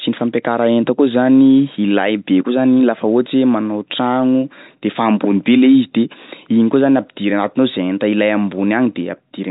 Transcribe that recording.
machine fampiakara enta koa zany, ilay be koa zany igny lafa ohatsy hoe manao tragno de fa ambony be le izy de igny koa zany ampidiry agnatiny ao zay enta ilay ambony agny de ampidiry